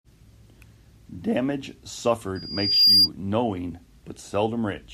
Damage suffered makes you knowing, but seldom rich.